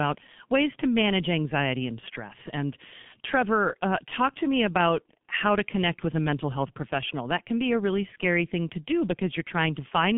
about ways to manage anxiety and stress. And Trevor, uh, talk to me about how to connect with a mental health professional. That can be a really scary thing to do because you're trying to find